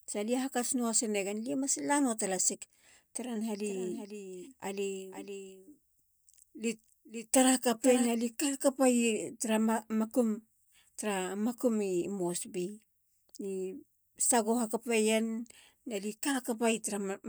salie hakats nua talasik. tara naha. li. ali tara hakape na li kahakaye tara makum i moresby. li sagoho hakapeyen. na li kahakapeyi tara